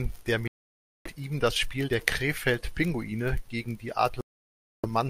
der mit ihm das Spiel der Krefeld Pinguine gegen die Adler